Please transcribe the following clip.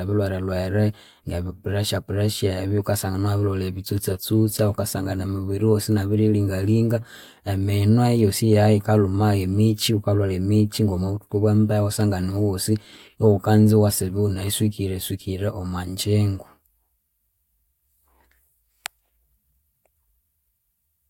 ebilwerelwere ngebi pressure pressure ebyu. Wukasangana iwabilwalha ebitsutsa tsutsa, wukasangana omubiri owosi inabirilinga linga, eminwa yosi iya yikalhuma. Emikyi wukalwalha emikyi ngomwabuthuku bwembehu iwasangana iwowosi iwukanza iwasiba iwunayiswikireswikire omwangyingu.